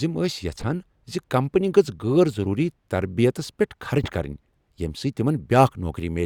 ٲسۍ یژھان زِ کمپنی گژھ غیر ضروری تربیتس پیٹھ خرچ کرٕنۍ ییٚمہِ سۭتۍ تمن بیٛاكھ نوکری